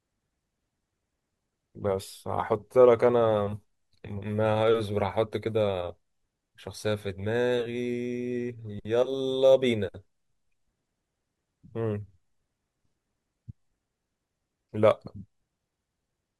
بس هحط لك انا ما اصبر هحط كده شخصيه في دماغي يلا بينا مم. لا